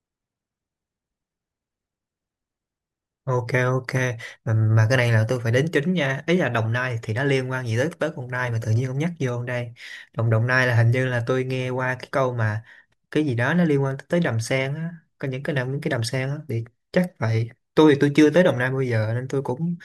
ok ok mà, mà cái này là tôi phải đính chính nha ý là Đồng Nai thì nó liên quan gì tới tới đồng Nai mà tự nhiên ông nhắc vô đây Đồng Đồng Nai là hình như là tôi nghe qua cái câu mà cái gì đó nó liên quan tới đầm sen á có những cái đầm những cái đầm sen á thì chắc vậy tôi thì tôi chưa tới Đồng Nai bao giờ nên tôi cũng